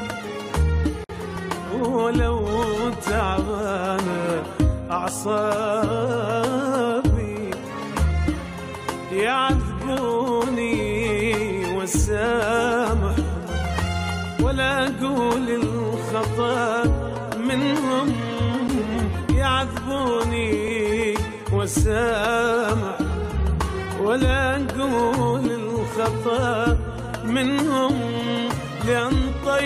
ولو تعبانة أعصابي يا عبد والسامح ولا أقول الخطأ منهم يعذبوني والسامح ولا أقول الخطأ منهم لأن